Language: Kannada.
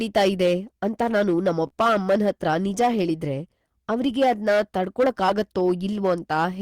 ನಡೀತಾ ಇದೆ ಅಂತ ನಾನು ನಮ್ಮಪ್ಪ ಅಮ್ಮನ್ಹತ್ರ ನಿಜ ಹೇಳಿದ್ರೆ, ಅವ್ರಿಗೆ ಅದ್ನ ತಡ್ಕೊಳಕ್ಕಾಗತ್ತೋ ಇಲ್ವೋ ಅಂತ